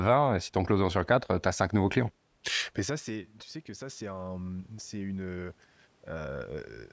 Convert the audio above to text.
20. Et si t'en closes un sur 4, t'as 5 nouveaux clients. Mais ça, c'est, tu sais que ça, c'est un, c'est une. Euh,